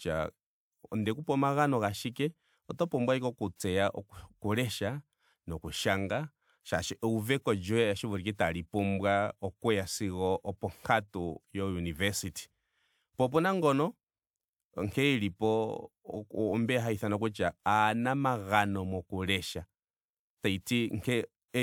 kutya ondeku pa omagano gashike. oto pumbwa ashike okutseya oku lesha noku shanga molwaashoka euveko lyoye otashi vulika itaali pumbwa okuya sigo oponkatu yo university. Po opena ngono nkene elipo ombeya haya ithanwa kutya aanamagano moku lesha. Tashiti nkene